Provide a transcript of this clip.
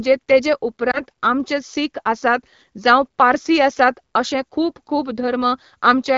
तेजे उपरांतआमचे सीख आसात जांव पारसी आसात अशें खूब खूब धर्म आमच्या